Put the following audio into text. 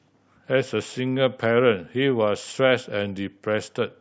as a single parent he was stress and depressed